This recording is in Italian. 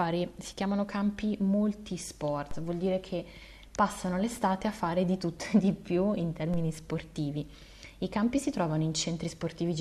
fare, si chiamano campi multisport, vuol dire che passano l'estate a fare di tutto e di più in termini sportivi. I campi si trovano in centri sportivi